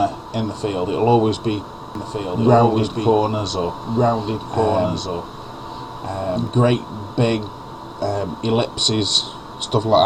in the field. It'll always be rounded corners or um, great big um, ellipses, stuff like